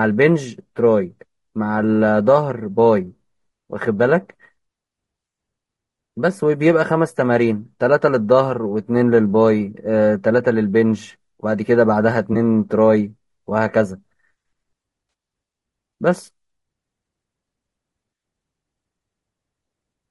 البنج تراي مع الظهر باي واخد بالك بس وبيبقى خمس تمارين تلاتة للظهر واتنين للباي آه، تلاتة للبنش وبعد كده بعدها اتنين تراي وهكذا بس